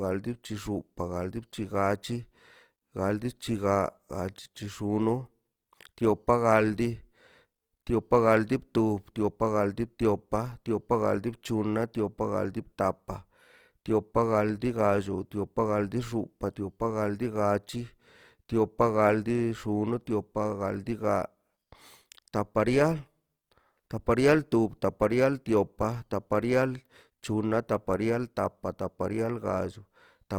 galdi bchi xipa galdi bchi galli galdi chiga galdi chixono tipa galdi tiopa galdi bto tiopa galdi btiopa tiopa galdinchone tiopa galdi tapa tiopa galdi gallo tiopa galdi xupa digachi tiopa galdi tiopa galdi ga tapa rial tapa rial to tel tiopa tapa rial chuna tapa rial tapa tap rial gallo